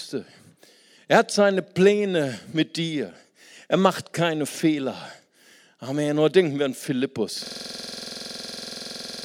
Wüste. Er hat seine Pläne mit dir. Er macht keine Fehler. Amen. Nur denken wir an Philippus. praktisch.